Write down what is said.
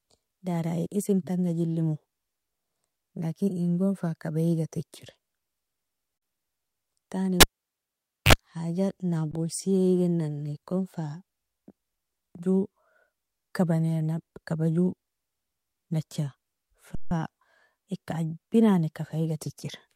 dari, ay isamtanga jillimo لكن ingon fa kabi igatichir, tanigon haja نابلسىة igenan'eakon fa jo kabnana kaba jo nacha fa ika ajbinanika fa igatijer.